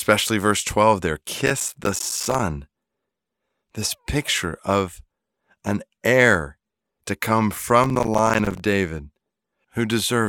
especially verse 12 there. Kiss the Son. This picture of an heir to come from the line of David who deserves